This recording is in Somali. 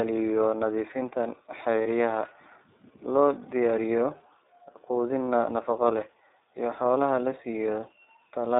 ilaaliyo nadiifnimada xeryaha, loo diyaariyo quudin nafaqo leh, iyo in xoolaha la siiyo tallaalka